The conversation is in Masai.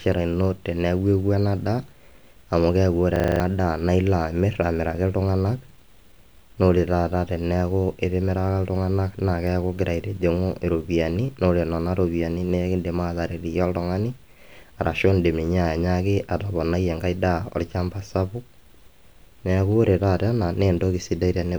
ino, teneeku eutuo ena daa. Amu keaku wore daa naa ilo amirr amiraki iltunganak, naa wore taata teneeku itimiraka iltunganak naa keaku ikira aitijingu iropiyani, naa wore niana ropiyiani naa ekiidim aataret iyie oltungani, arashu iindim ninye ainyiaki atomonai enkae daa olchamba sapuk. Neeku wore taata ene naa entoki sidai teniimbung